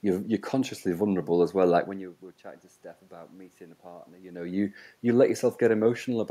you're you're consciously vulnerable as well. Like when you were chatting to Steph about meeting a partner, you know, you you let yourself get emotional